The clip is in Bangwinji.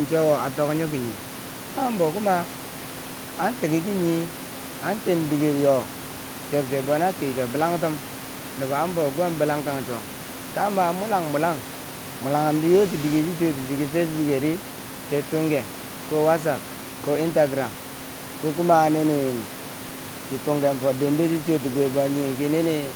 chowo a tonyo kinyi kanghembo kuma an tiki nyi an ten diker yo kebcheb bona tikang cho bilangtum nubo an bou gwam bilangkancho kanghembo a mulang mulang, mulanghumdi yoti dike chi chotiki fesbook yeriche tunghen ko wasuf ko instagram kokuma nini chi tunghen fo dendo chichoti bwe bangjinghe ki nin-